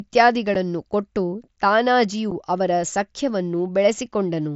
ಇತ್ಯಾದಿಗಳನ್ನು ಕೊಟ್ಟು ತಾನಾಜಿಯು ಅವರ ಸಖ್ಯವನ್ನು ಬೆಳೆಸಿಕೊಂಡನು